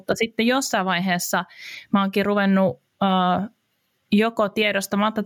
sitten jossain vaiheessa mä oonkin ruvennut uh, joko tiedostamatta